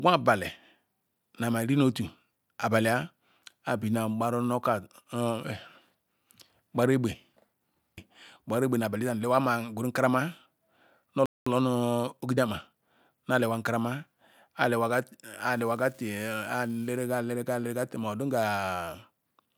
Ogwa obali nri nu otu ayi bido gba knockout gbara egbe ni abali izuam liwama gweme nkiwama noh oloh nu agidama na aliwa nkawama aliwaga aliwaga bii odu nga